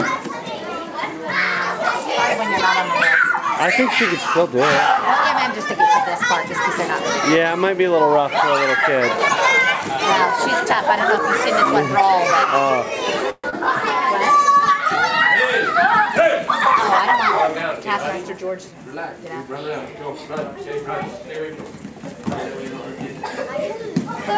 I think she could still do it. Yeah, man, just this part, just because they're not. Yeah, it might be a little rough for a little kid. Yeah, she's tough. I don't know if you've seen this one roll. Uh. Oh. George. Relax. Run around. Go. Run. Stay right. Stay